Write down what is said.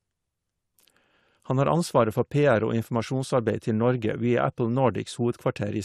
Han har ansvaret for PR- og informasjonsarbeid til Norge via Apple Nordics hovedkvarter i